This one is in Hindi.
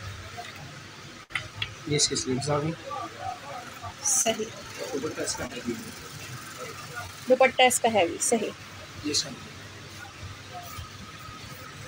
ये इसके स्लीव्स आ गई सही दुपट्टा इसका हैवी दुपट्टा इसका हैवी सही ये सही